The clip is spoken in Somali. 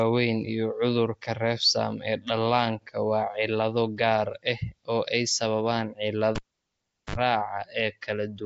waaweyn iyo cudurka refsum ee dhallaanka waa cillado gaar ah oo ay sababaan cilladaha hidde-raaca ee kala